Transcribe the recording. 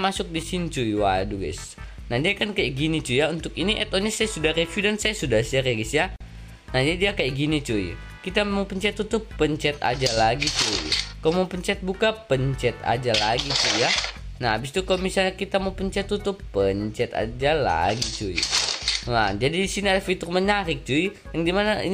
masuk di sini cuy Waduh guys Nah dia kan kayak gini cuy ya Untuk ini add saya sudah review dan saya sudah share ya guys ya Nah jadi dia kayak gini cuy kita mau pencet tutup pencet aja lagi cuy kau mau pencet buka pencet aja lagi cuy ya nah habis itu kalau misalnya kita mau pencet tutup pencet aja lagi cuy nah jadi di sini ada fitur menarik cuy yang dimana